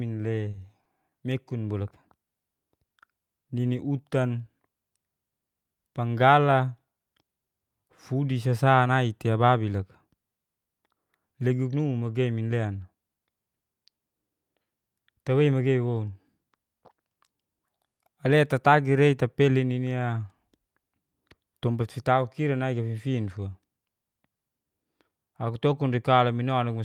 bualomin'le mekunbolak' niniutan. panggala, fudisasa nai'tei ababi loka. Leguknu magei minlean. tawe magei won. Alea tatagirei tapalenini'a tompat fitau kira nai jadi fifinfua, akutokonrei kau lamino